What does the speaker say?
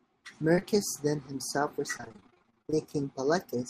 Merkys then himself resigned, making Paleckis